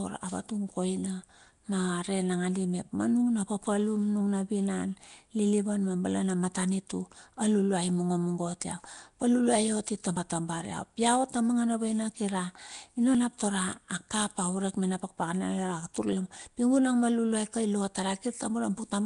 taur a vatung koina na re nangandi mep ma nung na papalum nung na vinan lilivan ma bale nu matanitu, a luluai i mugomugo ot iau, ap a luluai ot a tabatabar iau pi iau ot mangana vaina kir a nonap ta a kapau urep mena pakapaka na ionge a tur. Pi vuna ma luluai ka la tar ia a buk tabu